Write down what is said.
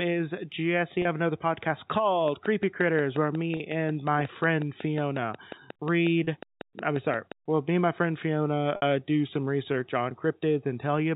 is Jesse. I have another podcast called Creepy Critters, where me and my friend Fiona read. I'm sorry. Well, me and my friend Fiona uh, do some research on cryptids and tell you